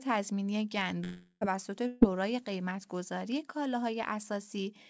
تضمینی گندم توسط شورای قیمتگذاری کالاهای اساسی